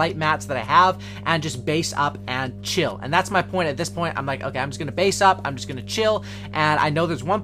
mats that I have and just base up and chill. And that's my point at this point. I'm like, okay, I'm just going to base up. I'm just going to chill. And I know there's one